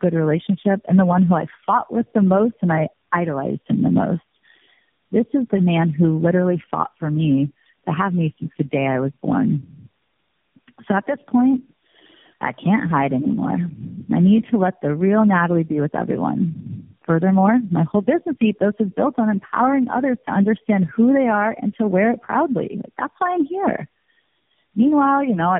good relationship, and the one who I fought with the most and I idolized him the most. This is the man who literally fought for me to have me since the day I was born. So at this point, I can't hide anymore. I need to let the real Natalie be with everyone. Furthermore, my whole business ethos is built on empowering others to understand who they are and to wear it proudly. Like that's why I'm here. Meanwhile, you know, I've